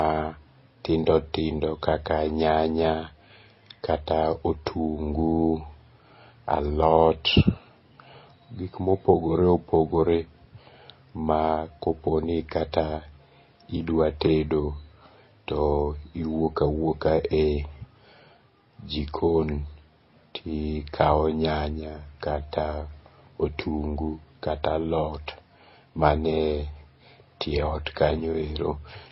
matindo tindo kaka nyanya, kata otungu, alot gik ma opogore opogore. Ma koponi kata idwa tedo to iwuok awuoka e jikon to ikao nyanya kata otungu, kata alot ma nie tie ok kanyo,